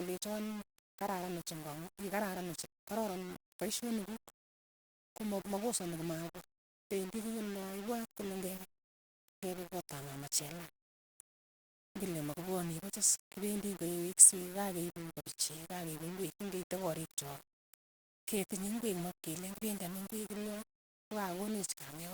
konyokolechon karararan ochei nga ikararan ochei kororon paishonik kuk, koma makosani komapwa. pendi pwat kole ng'epe, ng'epe kot ap mama chelaa, ng'ele makipwani puch is, kipendi ng'eweksei kokakeiou kapichek, kakeip ing'wek, king'eite korik chok ketinye ingwek, mapkelen kipendi ano ingwek kilyon, kokakokonech kame